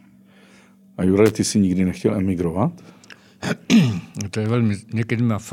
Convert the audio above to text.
A Jure, ty jsi nikdy nechtěl emigrovat? No to je velmi, někdy mě